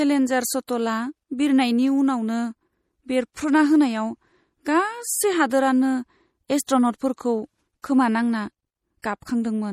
Challenger शट्लआ बिरनायनि उनावनो बेरफ्रुना होनायाव गासै हादोरानो एस्ट्र'न'टफोरखौ खोमानांना गाबखांदोंमोन।